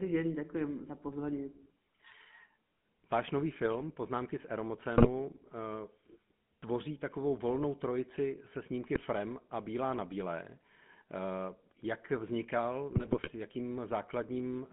den, ďakujem za pozvanie. Váš nový film Poznámky z Eromocénu eh, tvoří takovou volnou trojici se snímky Frem a Bílá na bílé. Eh, jak vznikal nebo s jakým základním